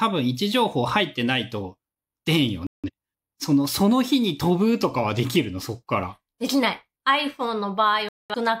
分位置情報入ってないと出んよその、その日に飛ぶとかはできるの、そっから。できない。iPhone の場合は少な